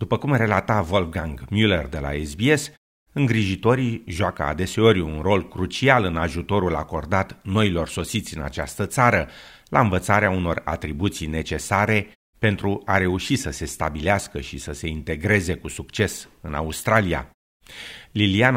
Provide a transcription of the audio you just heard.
După cum relata Wolfgang Müller de la SBS, îngrijitorii joacă adeseori un rol crucial în ajutorul acordat noilor sosiți în această țară, la învățarea unor atribuții necesare pentru a reuși să se stabilească și să se integreze cu succes în Australia. Liliana